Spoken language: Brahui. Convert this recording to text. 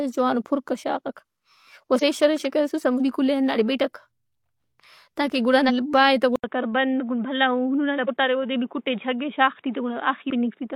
جوان پُر کہ شاغک۔ او ریشہ ریشہ کریسس بھی کل ئے ہنداڑے بِٹک۔ تاکہ گڑا ل- بائے تا گڑا کر بند۔ گڑا بھلا اولن آ دا پوٹا ارے اودے بھی کٹے جگّے شاغ ٹی تا گڑا آخیر پِنک ٹی تا۔